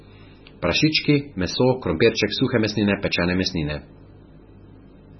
Prašički, meso, krompirček, suhe mesnine, pečene mesnine.